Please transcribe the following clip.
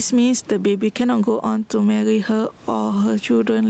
means the baby cannot go on to marry her or her children